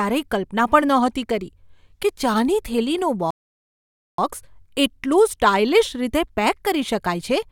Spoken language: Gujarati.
ક્યારેય કલ્પના પણ નહોતી કરી કે ચાની થેલીનું બૉક્સ એટલું સ્ટાઇલિશ રીતે પેક કરી શકાય છે